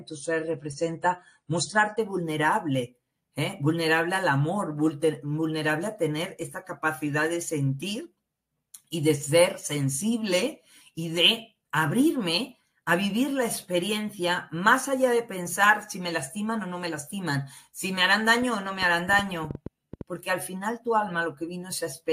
tu ser representa mostrarte vulnerable, ¿eh? vulnerable al amor, vulnerable a tener esta capacidad de sentir y de ser sensible y de abrirme a vivir la experiencia más allá de pensar si me lastiman o no me lastiman, si me harán daño o no me harán daño, porque al final tu alma lo que vino es a